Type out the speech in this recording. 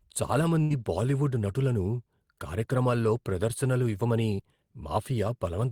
చాలా మంది బాలీవుడ్ నటులను కార్యక్రమాల్లో ప్రదర్శనలు ఇవ్వమని మాఫియా